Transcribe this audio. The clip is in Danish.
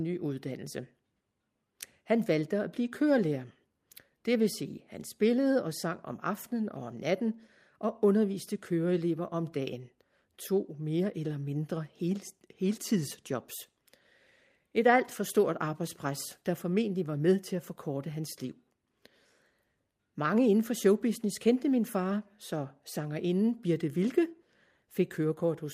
ny uddannelse. Han valgte at blive kørelærer. Det vil sige, han spillede og sang om aftenen og om natten og underviste køreelever om dagen. To mere eller mindre hel, heltidsjobs. Et alt for stort arbejdspres, der formentlig var med til at forkorte hans liv. Mange inden for showbusiness kendte min far, så sangerinden Birte Vilke fik kørekort hos